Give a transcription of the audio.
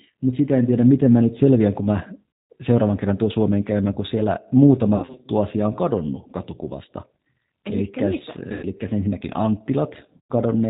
Mutta sitä en tiedä, miten mä nyt selviän, kun mä seuraavan kerran tuon Suomeen käymään, kun siellä muutama tuttu asia on kadonnut katukuvasta. Eli ensinnäkin Anttilat kadonneet,